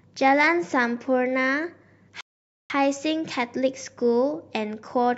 Jalan Sampurna Hai Sing Catholic School and Kuo